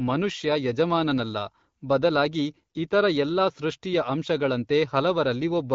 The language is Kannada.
ಮನುಷ್ಯಯಜಮಾನನಲ್ಲ ಬದಲಾಗಿ ಇತರ ಎಲ್ಲಾ ಸೃಷ್ಟಿಯ ಅಂಶಗಳಂತೆ ಹಲವರಲ್ಲಿ